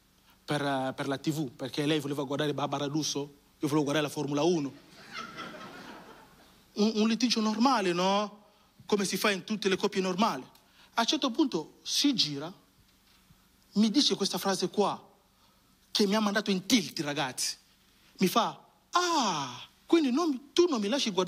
per, eh, per la TV, perché lei voleva guardare Barbara Russo, io volevo guardare la Formula 1. Un, un litigio normale, no? Come si fa in tutte le coppie normali. A un certo punto si gira, mi dice questa frase qua, che mi ha mandato in tilt, ragazzi. Mi fa, ah, quindi non, tu non mi lasci guardare